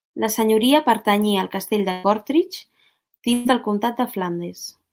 La senyoria pertanyia al castell de Kortrijk dins del comtat de Flandes.